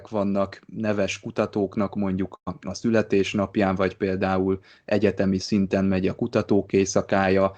vannak, neves kutatóknak mondjuk a, a születésnapján, vagy például egyetemi szinten megy a kutatók éjszakája.